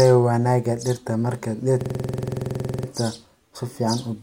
wanaagga dhirta marki dhirta suficn